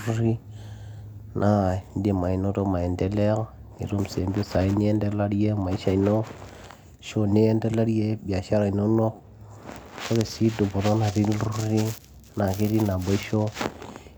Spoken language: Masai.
ilturruri naa indim anoto maendeleo nitumi sii mpisai niendelarie maisha ino ashu niendelarie biashara inonok ore sii dupoto natii ilturruri naa ketii naboisho